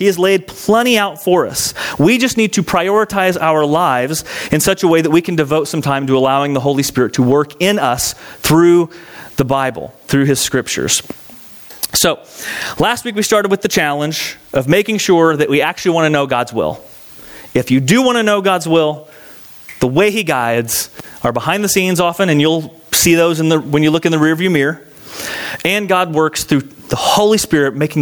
He has laid plenty out for us. We just need to prioritize our lives in such a way that we can devote some time to allowing the Holy Spirit to work in us through the Bible, through His scriptures. So, last week we started with the challenge of making sure that we actually want to know God's will. If you do want to know God's will, the way He guides are behind the scenes often, and you'll see those in the, when you look in the rearview mirror. And God works through the Holy Spirit making